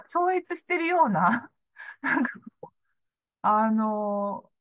超越してるような、なんか、あの